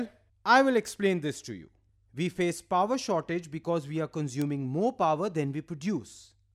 I will explain this to you. We face power shortage because we are consuming more power than we produce.